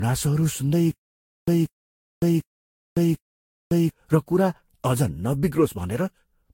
गुनासोहरू सुन्दै र कुरा अझ नबिग्रोस् भनेर